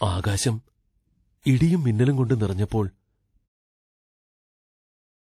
ആകാശം ഇടിയും മിന്നലും കൊണ്ട് നിറഞ്ഞപ്പോൾ എന്റെ മോൻ ആകെ വിറച്ചു.